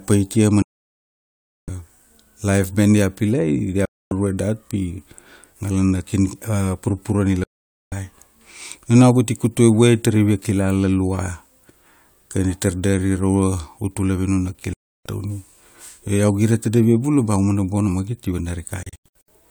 paitia, mana life ben dia pilai, dia varurue dat pi, ngalana kin purpuruan ila rikai. Na iau gati kutuvue itar ivia kilala lua. Kan itar dari raura, utula vinun na kilala taunia. Io iau gire tadavia bula ba aumana bona magiit i vana rikai.